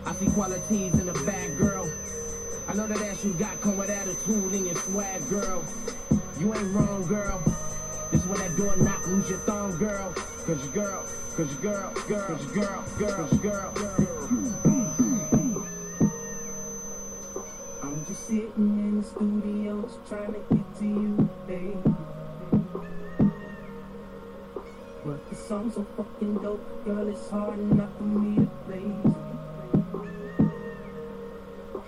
I see qualities in a bad girl. I know that ass you got come with attitude and your swag, girl. You ain't wrong, girl. This when that door knock, lose your thumb, girl. Cause your girl, cause your girl, girl, cause your girl, girl, cause your girl. girl. sitting in the studio, just trying to get to you, babe. But the song's so fucking dope, girl, it's hard enough for me to play.